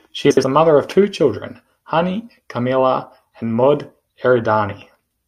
She is the mother of two children, Hani Karmila and Mohd Eridani.